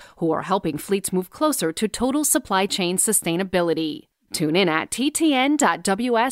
who are helping fleets move closer to total supply chain sustainability. Tune in at